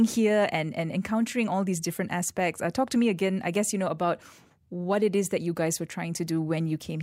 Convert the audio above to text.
here and, and encountering all these different aspects uh, talk to me again i guess you know about what it is that you guys were trying to do when you came